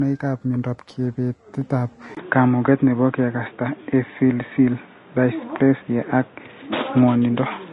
miondop kabetetab kamuget nebo kekasta, epiphyseal dysplasia ak nwogindo